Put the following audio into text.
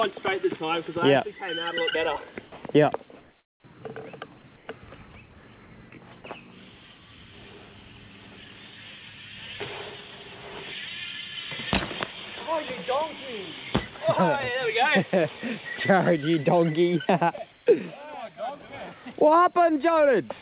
one straight this time because I yep. actually came out a lot better. Yeah. Oh, there we go. Jaryd, you donkey. what happened, Jaryd?